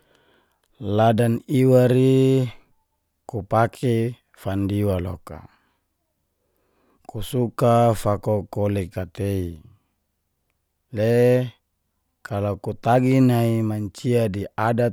Ladan iwari, kupaki fandiwa loka. Ku suka fakako lekatei le kalau kutagi nai mancia di adat